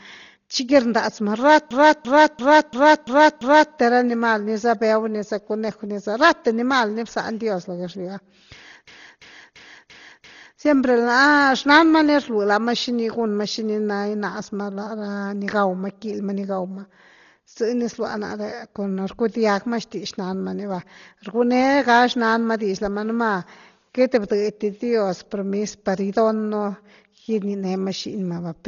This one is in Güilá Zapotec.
chiqui rnatz ma, rathe ra animal nickla béw, niza conej’w niza, rathe dis animal ni bzan dios lo gexlyw ah siempre láh xnan ma ni rlui lama cini gun ma, xini na ginazma lara ni gaw ma, quily ma ni gaw ma ze ni zlua náré com rckudiag ma xtix xnan ma ni va rguine ga xnan ma dix lamá, nú ma queity bdëdy di dios permis par gydon nú gininee ma xiny ma va,